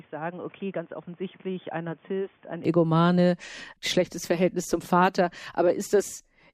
sagen, okay, ganz offensichtlich ein Narzisst, ein Egomane, schlechtes Verhältnis zum Vater, aber ist das,